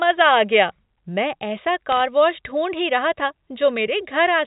मज़ा आ गया! मैं ऐसा कार वॉश ढूंढ ही रहा था जो मेरे घर आ